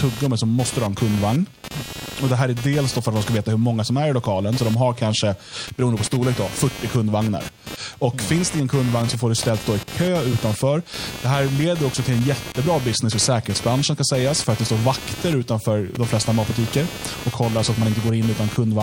tuggummi så måste du ha en kundvagn. Och Det här är dels för att de ska veta hur många som är i lokalen, så de har kanske, beroende på storlek, då, 40 kundvagnar. Och mm. Finns det ingen kundvagn så får du ställt då i kö utanför. Det här leder också till en jättebra business för säkerhetsbranschen, ska sägas, för att det står vakter utanför de flesta matbutiker och kollar så att man inte går in utan kundvagn.